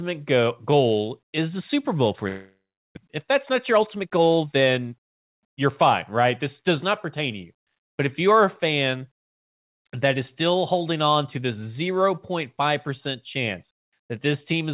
go- goal is the Super Bowl for If that's not your ultimate goal, then you're fine, right? This does not pertain to you. But if you are a fan that is still holding on to this 0.5% chance that this team is